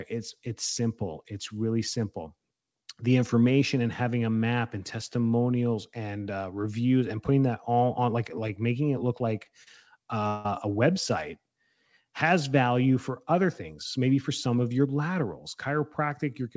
it's it's simple. It's really simple. The information and having a map and testimonials and uh, reviews and putting that all on like like making it look like uh, a website has value for other things, maybe for some of your laterals. Chiropractic, you're